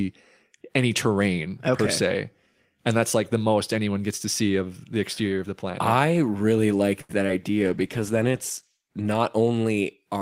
any terrain okay. per se. And that's like the most anyone gets to see of the exterior of the planet. I really like that idea because then it's not only